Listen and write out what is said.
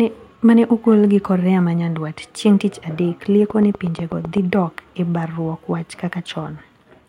mane ogol gi Korea manyandwat chieng` tich adek lieko ni pinjego dhidok e baruok wach kaka chon.